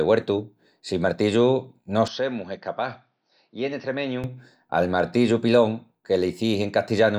güertu. Sin martillu no semus escapás. I en estremeñu al martillu pilón que l'izís en castillanu